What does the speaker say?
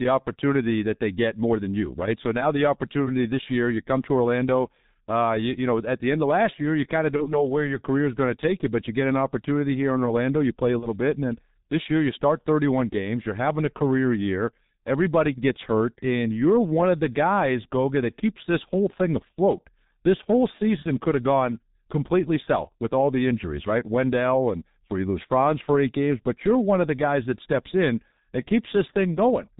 the opportunity that they get more than you, right? So now the opportunity this year, you come to Orlando. Uh, you, you know, at the end of last year, you kind of where your career is going to take you, but you get an opportunity here in Orlando. You play a little bit, and then this year you start 31 games. You're having a career year. Everybody gets hurt, and you're one of the guys, Goga, that keeps this whole thing afloat. This whole season could have gone completely south with all the injuries, right? Wendell and for you lose Franz for eight games, but you're one of the guys that steps in and keeps this thing going,